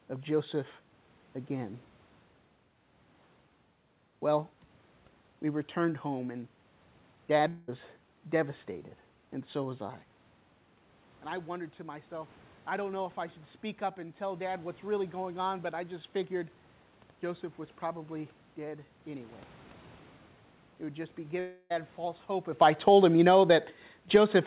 of Joseph again. Well, we returned home, and dad was devastated, and so was I. And I wondered to myself, I don't know if I should speak up and tell dad what's really going on, but I just figured Joseph was probably dead anyway. It would just be giving dad false hope if I told him, you know, that Joseph had been